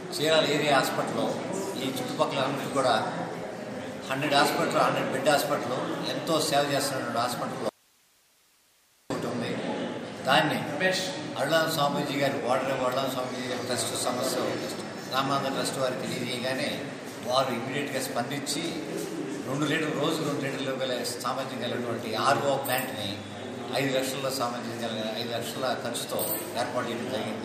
Chirala area హాస్పిటల్లో ఈ చుట్టుపక్కల కూడా hundred hospital hundred bed hospital ఎంతో సేవ చేస్తున్నటువంటి హాస్పిటల్లో ఒకటి ఉంది దాన్ని అళ్ళాం స్వామీజీ గారి వాటర్ అళ్ళాం స్వామీజీ గారి ట్రస్ట్ సమస్య రామానంద ట్రస్ట్ వారికి తెలియజేయగానే వారు ఇమీడియట్గా స్పందించి రెండు లీటర్ రోజు రెండు లీటర్లు గల సామర్థ్యం కలిగినటువంటి ఆర్ఓ ప్లాంట్ని ఐదు లక్షల సామర్థ్యం కలిగిన ఐదు లక్షల ఖర్చుతో ఏర్పాటు చేయడం జరిగింది